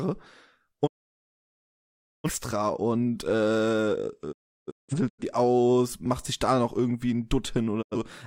extra und äh, äh, franselt sie aus, macht sich da noch irgendwie ein Dutt hin oder so.